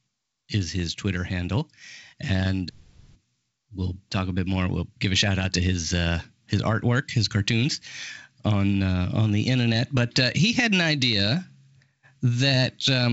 is his Twitter handle. And we'll talk a bit more. We'll give a shout out to his, uh, his artwork, his cartoons on, uh, on the internet. But uh, he had an idea that, um,